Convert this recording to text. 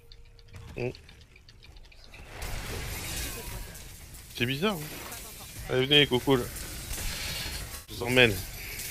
Mm. C'est bizarre. Hein Allez, venez coucou là. Je vous emmène